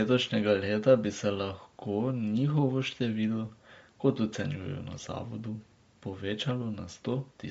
letošnjega leta bi se lahko njihovo število, kot ocenjujejo na zavodu, povečalo na sto